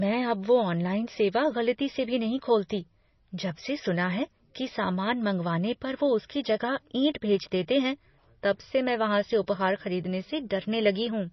मैं अब वो ऑनलाइन सेवा गलती से भी नहीं खोलती। जबसे सुना है कि सामान मंगवाने पर वो उसकी जगह ईंट भेज देते हैं तब से मैं वहाँ से उपहार खरीदने से डरने लगी हूँ।